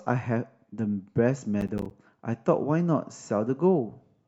I had the brass medal I thought why not sell the gold